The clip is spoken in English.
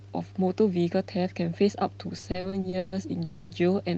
of motor vehicle theft can face up to seven years in jail and